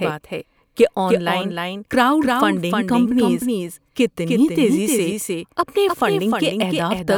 بات ہے کہ online crowd funding campaigns کتنی تیزی سے اپنے فنڈنگ کے اہداف